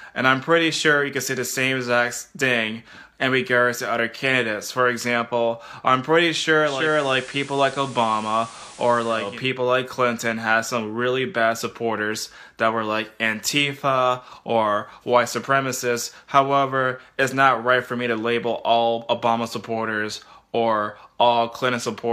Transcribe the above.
and I'm pretty sure you can say the same exact thing in regards to other candidates. For example, I'm pretty sure like people like Obama or like, you know, people like Clinton had some really bad supporters that were like Antifa or white supremacists. However, it's not right for me to label all Obama supporters or all Clinton supporters